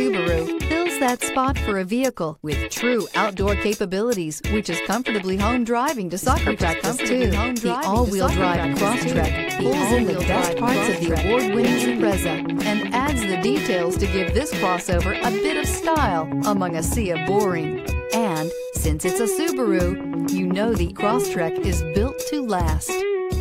Subaru fills that spot for a vehicle with true outdoor capabilities, which is comfortably home driving to soccer practice too. The all-wheel drive Crosstrek pulls in the best parts of the award-winning Impreza and adds the details to give this crossover a bit of style among a sea of boring. And since it's a Subaru, you know the Crosstrek is built to last.